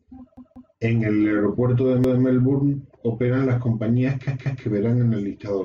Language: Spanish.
En el Aeropuerto de Melbourne, operan las compañías que verán en el listado